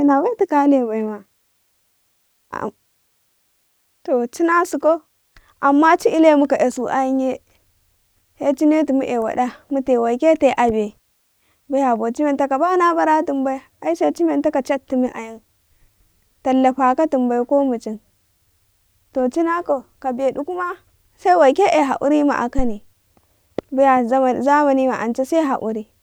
baima na to cina sikau amma ci elemu ka asu ayanye be ci netu mutai waɗa mutai waɗa mutai waike te abe baqyako ci nanka kaba nabaratun 'bai ai se ci mentaka cattun ''yan tallafa ka tun bai ko mucin to ci naka ka bedi kuma sai weke eyi hakuri ma akahni baya ma ance ''yanse